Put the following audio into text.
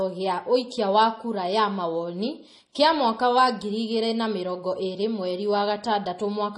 gĩa ũikia wa kura ya mawoni, kĩa mwaka wa ngiri igĩrĩ na mĩrongo ĩrĩ mweri wa gatandatũ mwaka